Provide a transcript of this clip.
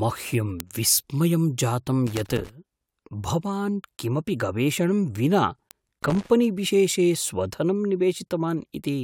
मह्यं विस्मयं जातम् यत् भवान् किमपि गवेषणं विना कम्पनीविशेषे स्वधनं निवेशितवान् इति।